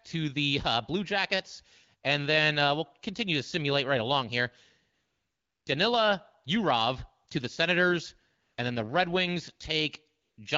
to the uh, Blue Jackets. And then uh, we'll continue to simulate right along here. Danila Yurov to the Senators. And then the Red Wings take